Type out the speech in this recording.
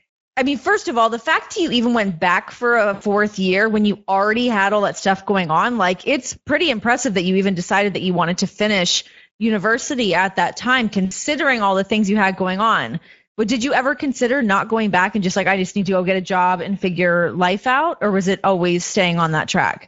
I mean, first of all, the fact that you even went back for a fourth year when you already had all that stuff going on, like it's pretty impressive that you even decided that you wanted to finish university at that time, considering all the things you had going on. But did you ever consider not going back and just like, I just need to go get a job and figure life out? Or was it always staying on that track?